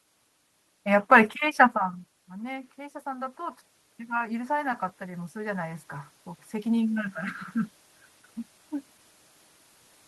やっぱり経営者さんがね、経営者さんだと、ちょっとそれが許されなかったりもするじゃないですか。こう責任があるから。